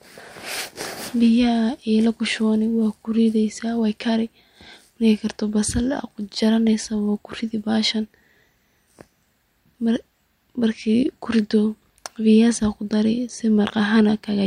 Biyaha elaa kushubani kuritheyasah wakari, marka kartoh basal kujajaraneysah, wakurithi bahashan marki kuritoh qiyaas Aya kudari si maraqavahaan aya